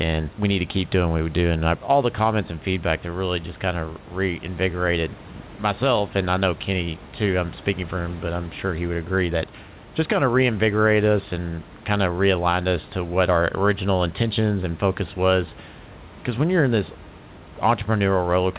and we need to keep doing what we do. And I, all the comments and feedback that really just kind of reinvigorated myself. And I know Kenny too, I'm speaking for him, but I'm sure he would agree that just kind of reinvigorate us and kind of realigned us to what our original intentions and focus was. Because when you're in this entrepreneurial roller